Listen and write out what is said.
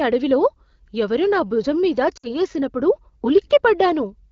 అడవిలో ఎవరో నా భుజం మీద చేయ్యేసినప్పుడు ఉలిక్కిపడ్డాను.